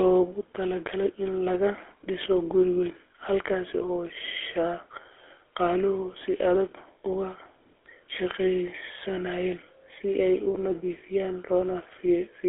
loogu talagalay in laga dhiso guri weyn, halkaas oo shaqaaluhu si adag uga shaqeynayeen si ay u nadiifiyaan loona